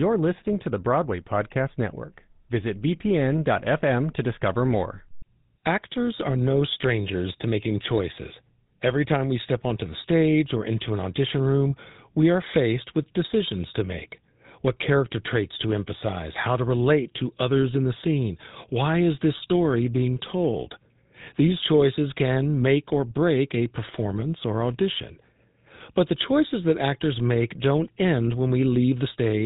You're listening to the Broadway Podcast Network. Visit bpn.fm to discover more. Actors are no strangers to making choices. Every time we step onto the stage or into an audition room, we are faced with decisions to make. What character traits to emphasize, how to relate to others in the scene, why is this story being told? These choices can make or break a performance or audition. But the choices that actors make don't end when we leave the stage